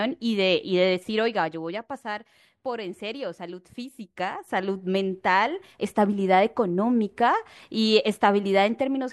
y de, y de decir, oiga, yo voy a pasar por en serio, salud física, salud mental, estabilidad económica y estabilidad en términos